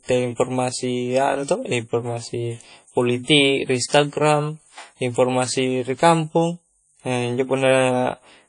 ngitte informasi anu to informasi politik ri instagram informasi ri kampong injo punna